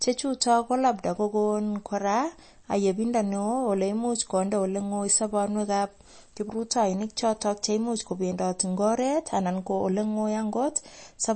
che chutok ko.uch kokon kabda ayepindo neo nemuch konde olengoi sobonwek ab kiprutoinik chotok che imuch kobendoti eng oret anan konde olengoi akot